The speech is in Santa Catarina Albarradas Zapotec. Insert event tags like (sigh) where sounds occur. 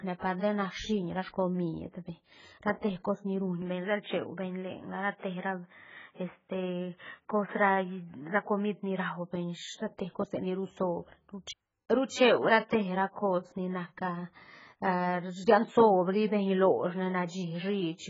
ne par ten nac shiiñ ra scomid beñ ra te cos ni ruñ beñ rsel cheubeñ lenga rate rap este cos ra (unintelligible) ra comid ni raubeñ ish ra te cose ni ru soob ruche- rucheo ra te ra cos ni nac (hesitation) (unintelligible) riañ soob ti beñ hioloshne nashi shi chic